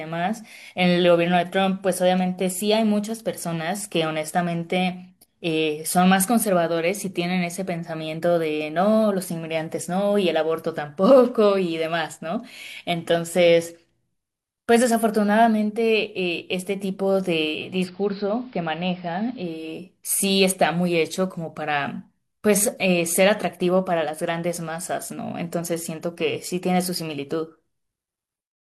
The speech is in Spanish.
demás. En el gobierno de Trump, pues obviamente sí hay muchas personas que honestamente eh, son más conservadores y tienen ese pensamiento de, no, los inmigrantes no, y el aborto tampoco y demás, ¿no? Entonces... Pues desafortunadamente eh, este tipo de discurso que maneja eh, sí está muy hecho como para pues eh, ser atractivo para las grandes masas, ¿no? Entonces siento que sí tiene su similitud.